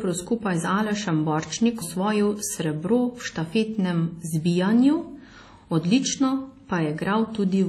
skupaj z Alešem Borčnikom osvojil srebro v štafetnem zbijanju, odlično pa je igral tudi